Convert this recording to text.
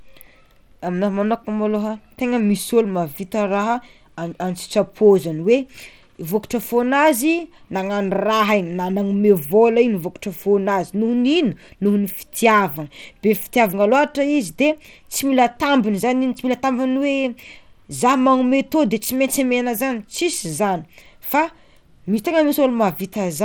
Aminaha magnokana malôha tegna misy olo mavita raha an-tsitrapo zany hoe vôkatra fônazy nagnano raha igny, na nanome vôla igny vôkatra fônazy noho ny inona noho ny fitiavana be fitiavana loatra izy de tsy mila tambiny zany igny tsy mila tambiny hoe zah manome tô de tsy maintsy amena zany tsisy zany fa mi- tegna misy olo mavita